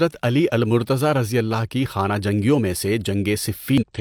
علی al-Murtaza کی خانہ جنگیوں میں سے جنگِ صِفِّین